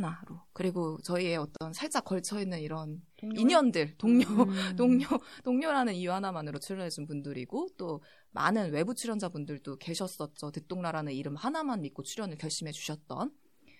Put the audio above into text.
하나로 그리고 저희의 어떤 살짝 걸쳐 있는 이런 동료 인연들 동료 음. 동료 동료라는 이유 하나만으로 출연해준 분들이고 또 많은 외부 출연자분들도 계셨었죠 듣동라라는 이름 하나만 믿고 출연을 결심해주셨던